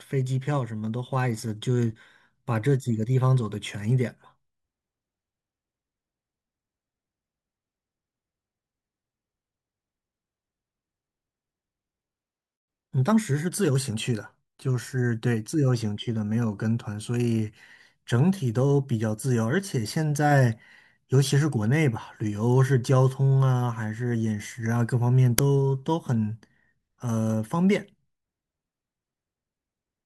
飞机票什么都花一次，就把这几个地方走的全一点。你当时是自由行去的，就是对自由行去的，没有跟团，所以整体都比较自由。而且现在，尤其是国内吧，旅游是交通啊，还是饮食啊，各方面都都很呃方便。